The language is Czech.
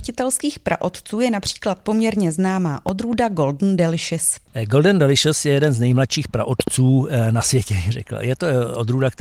šlechtitelských praotců je například poměrně známá odrůda Golden Delicious. Eh, Golden Delicious je jeden z nejmladších praotců eh, na světě, řekl. Je to eh, odrůda,